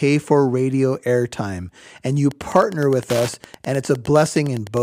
pay for radio airtime and you partner with us, and it's a blessing in both